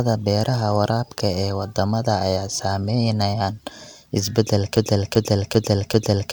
beeraha waraabka ee wadamada ay saameeyeen isbedelka